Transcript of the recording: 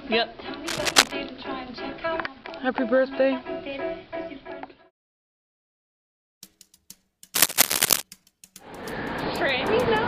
yep. Happy birthday.